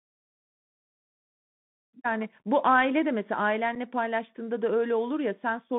Yani bu aile de mesela ailenle paylaştığında da öyle olur ya sen